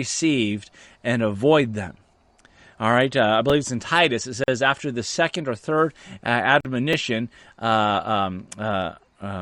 received, and avoid them. All right, uh, I believe it's in Titus. It says, after the second or third uh, admonition, uh, um, I'm uh, um,